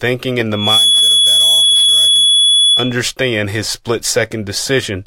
thinking in the mindset of that officer, I can understand his split second decision